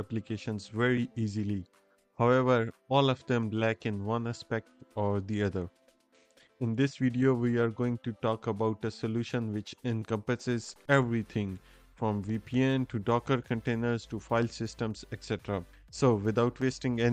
applications very easily. However, all of them lack in one aspect or the other. In this video, we are going to talk about a solution which encompasses everything from VPN to Docker containers to file systems, etc. So without wasting any